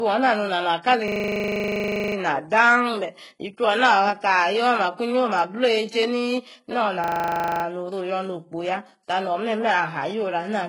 oona nung naa na ka li na dang me ichui oona me aka ayoor makunyi ayoma bloor eijei ni noor nanoru oyor nokpo ya ta no meme aha yoor orua me